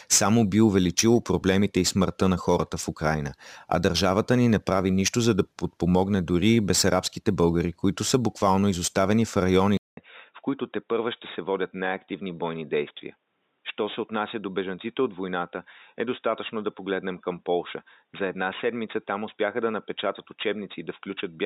само би увеличило проблемите и смъртта на хората в Украина, а държавата ни не прави нищо за да подпомогне дори и безарабските българи, които са буквално изоставени в районите, в които те първа ще се водят най-активни бойни действия. Що се отнася до бежанците от войната, е достатъчно да погледнем към Полша. За една седмица там успяха да напечатат учебници и да включат